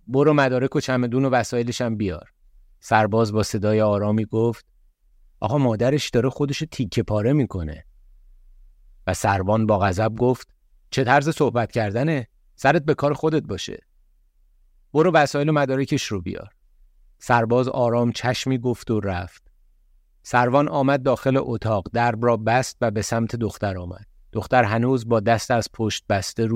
برو مدارک و چمدون و وسایلشم بیار سرباز با صدای آرامی گفت آقا مادرش داره خودش تیکه پاره میکنه و سروان با غضب گفت چه طرز صحبت کردنه سرت به کار خودت باشه برو وسایل و مدارکش رو بیار سرباز آرام چشمی گفت و رفت سروان آمد داخل اتاق درب را بست و به سمت دختر آمد دختر هنوز با دست از پشت بسته رو